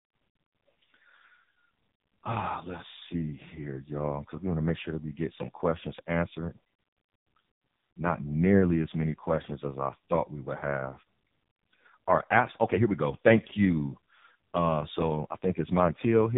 Ah, let's see here, y'all, because we want to make sure that we get some questions answered. Not nearly as many questions as I thought we would have. Our apps, okay, here we go. Thank you. Uh, so I think it's Montiel